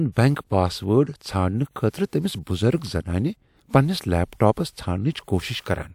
Bank password ژھانٛڑنہٕ خٲطرٕ تمِس بُزرگ زنانہِ پننِس لیپ ٹاپس ژھانٛڑنچ کوشِش کران۔